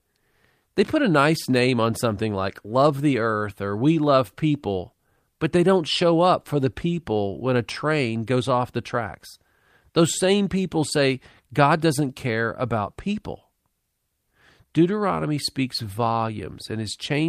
They put a nice name on something like Love the Earth or We Love People, but they don't show up for the people when a train goes off the tracks. Those same people say God doesn't care about people. Deuteronomy speaks volumes and has changed